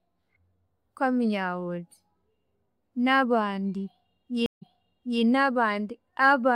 wukaminya wuthi nabandi yinabandi